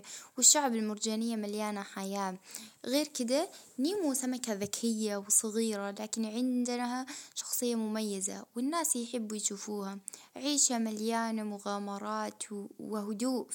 مع البشر بطريقة